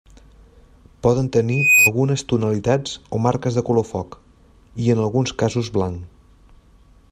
Poden tenir algunes tonalitats o marques de color foc i en alguns casos blanc.